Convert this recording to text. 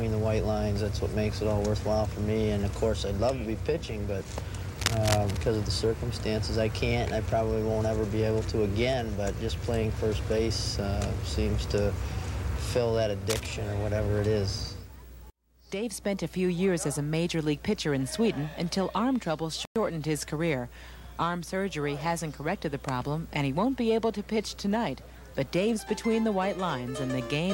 the white lines. That's what makes it all worthwhile for me. And of course, I'd love to be pitching, but uh, um, because of the circumstances, I can't. I probably won't ever be able to again. But just playing first base uh, seems to fill that addiction or whatever it is. Dave spent a few years as a major league pitcher in Sweden until arm trouble shortened his career. Arm surgery hasn't corrected the problem, and he won't be able to pitch tonight. But Dave's between the white lines, and the game